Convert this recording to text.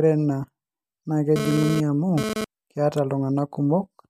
ore ina naa kejung'uni amu keeta iltunganak kumok